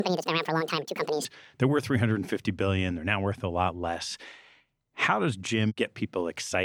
company that's been around for a long time, or two companies. They're worth 350 billion. They're now worth a lot less. How does Jim get people excited